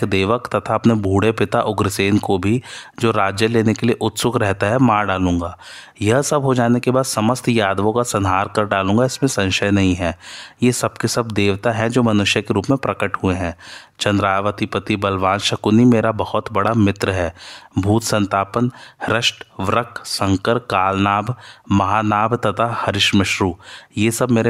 देवक तथा अपने बूढ़े पिता उग्रसेन को भी जो राज्य लेने के लिए उत्सुक रहता है मार डालूंगा यह सब हो जाने के बाद समस्त यादवों का संहार कर डालूंगा इसमें संशय नहीं है ये सबके सब देवता हैं जो मनुष्य के रूप में प्रकट हुए हैं चंद्रावती पति बलवान शकुनी मेरा बहुत बड़ा मित्र है भूत संतापन हृष्ट व्रक शंकर कालनाभ महानाभ तथा हरिश्मश्रु ये सब मेरे